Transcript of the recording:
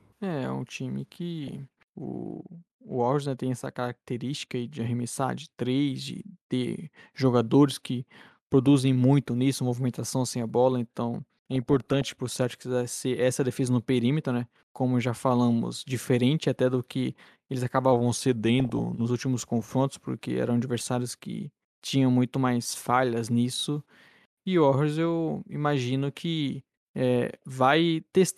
É, é um time que o, o Warriors né, tem essa característica de arremessar de três, de ter jogadores que produzem muito nisso, movimentação sem a bola, então é importante para o Celtics é ser essa defesa no perímetro, né? Como já falamos, diferente até do que eles acabavam cedendo nos últimos confrontos, porque eram adversários que tinham muito mais falhas nisso. E Warriors eu imagino que é, vai testar